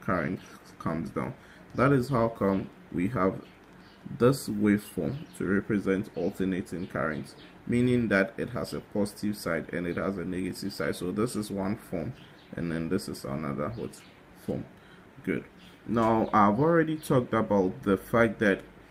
current comes down that is how come we have this waveform to represent alternating currents meaning that it has a positive side and it has a negative side so this is one form and then this is another form good now i've already talked about the fact that